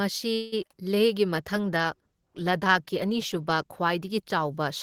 ꯃꯁꯤ ꯂꯦꯍꯒꯤ ꯃꯊꯪꯗ ꯂꯗꯥꯈꯀꯤ ꯑꯅꯤꯁꯨꯕ ꯈ꯭ꯋꯥꯏꯗꯒꯤ ꯆꯥꯎꯕ